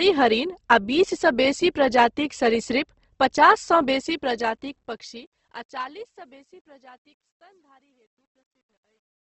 हरिण आ बीससँ बेसी प्रजातिक सरीसृप, पचाससँ बेसी प्रजातिक पक्षी आ चालीससँ बेसी प्रजातिक स्तनधारी हेतु प्रसिद्ध अछि।